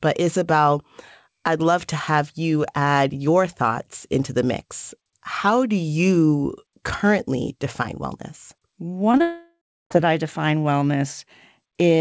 But, Isabel, I'd love to have you add your thoughts into the mix. How do you currently define wellness? One that I define wellness